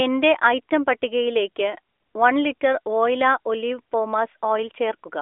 എന്‍റെ ഐറ്റം പട്ടികയിലേക്ക് ഒരു ലിറ്റർ വോയില ഒലിവ് പോമാസ് ഓയിൽ ചേർക്കുക